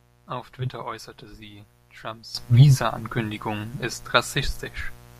Auf Twitter äußerte sie: „Trumps Visa-Ankündigung ist rassistisch.